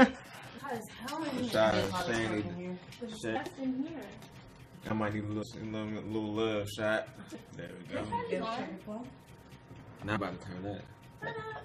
it hot as hell in here. Shout out Shane. Shane. Just in here. I might need a little, little, little love shot. we go. Now about to turn that.